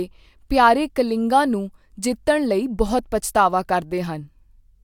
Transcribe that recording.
ਪਿਆਰੇ ਕਲਿੰਗਾਂ ਨੂੰ ਜਿੱਤਣ ਲਈ ਬਹੁਤ ਪਛਤਾਵਾ ਕਰਦੇ ਹਨ।